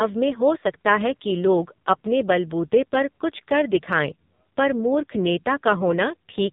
में हो सकता है कि लोग अपने बल बूते पर कुछ कर दिखाएं पर मूर्ख नेता का होना ठीक